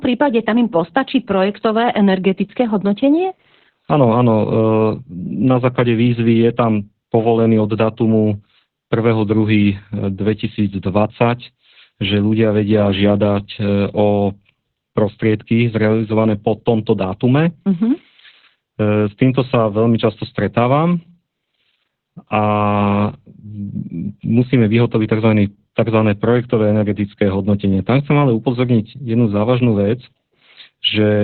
prípade tam im postačí projektové energetické hodnotenie? Áno, áno. E, na základe výzvy je tam povolený od datumu 1.2.2020, že ľudia vedia žiadať e, o prostriedky zrealizované po tomto dátume. Mm-hmm. S týmto sa veľmi často stretávam a musíme vyhotoviť tzv. tzv. projektové energetické hodnotenie. Tam chcem ale upozorniť jednu závažnú vec, že